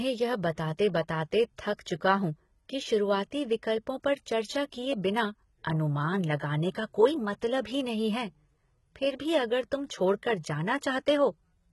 यह बताते बताते थक चुका हूँ कि शुरुआती विकल्पों पर चर्चा किए बिना अनुमान लगाने का कोई मतलब ही नहीं है, फिर भी अगर तुम छोड़कर जाना चाहते हो,